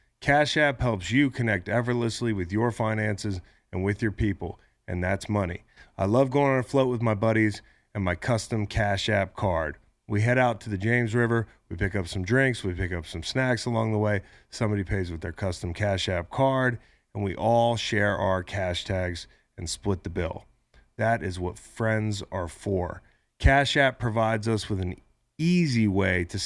Cash App helps you connect effortlessly with your finances and with your people, and that's money. I love going on a float with my buddies and my custom Cash App card. We head out to the James River, we pick up some drinks, we pick up some snacks along the way. Somebody pays with their custom Cash App card, and we all share our cash tags and split the bill. That is what friends are for. Cash App provides us with an easy way to